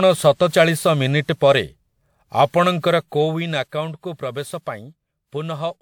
ସତଚାଳିଶ ମିନିଟ୍ ପରେ ଆପଣଙ୍କର କୋୱିନ୍ ଆକାଉଣ୍ଟକୁ ପ୍ରବେଶ ପାଇଁ ପୁନଃ